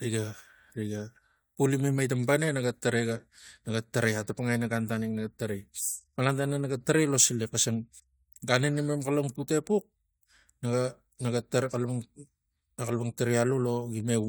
riga pulimi gim tang bana e naga tarai ga naga tarai ta taptapangai gan tanik naga tarai malan tana naga tarai lo silax xisang gan ina mem xaiapang put wpux naga tara xaiapang tara naga xalapang tarai aiu lo gimavuat